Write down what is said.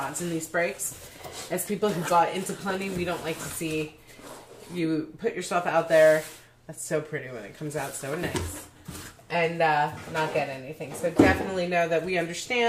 spots in these breaks. As people who got into plenty, we don't like to see you put yourself out there. That's so pretty when it comes out so nice. And uh, not get anything. So definitely know that we understand.